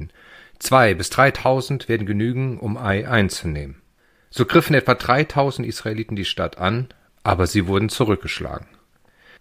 Zwei bis dreitausend werden genügen, um Ai einzunehmen. So griffen etwa 3000 Israeliten die Stadt an, aber sie wurden zurückgeschlagen.